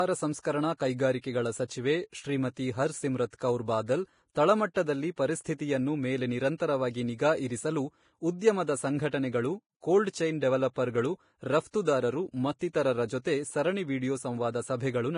ಸಂಸ್ಕರಣಾ ಕೈಗಾರಿಕೆಗಳ ಸಚಿವೆ ಶ್ರೀಮತಿ ಹರ್ ಸಿಮ್ರತ್ ಕೌರ್ ಬಾದಲ್, ತಳಮಟ್ಟದಲ್ಲಿ ಪರಿಸ್ಥಿತಿಯನ್ನು ಮೇಲೆ ನಿರಂತರವಾಗಿ ನಿಗಾಇರಿಸಲು ಉದ್ಯಮದ ಸಂಘಟನೆಗಳು, ಕೋಲ್ಡ್ ಚೈನ್ ಡೆವಲಪರ್ ಗಳು, ರಫ್ತುದಾರರು ಮತ್ತಿತರರ ಜೊತೆ ಸರಣಿ ವಿಡಿಯೋ ಸಂವಾದ ಸಭೆಗಳು